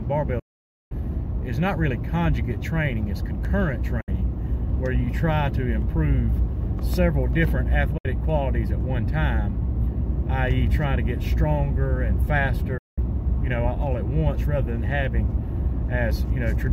Barbell is not really conjugate training, it's concurrent training where you try to improve several different athletic qualities at one time, i.e., trying to get stronger and faster, you know, all at once rather than having as you know